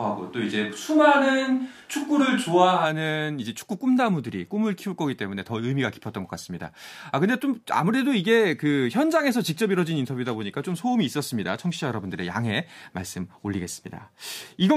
또 이제 수많은 축구를 좋아하는 이제 축구 꿈나무들이 꿈을 키울 거기 때문에 더 의미가 깊었던 것 같습니다. 아, 근데 좀 아무래도 이게 그 현장에서 직접 이루어진 인터뷰다 보니까 좀 소음이 있었습니다. 청취자 여러분들의 양해 말씀 올리겠습니다. 이건